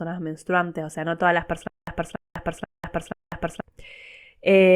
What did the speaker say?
personas menstruantes, o sea, no todas las personas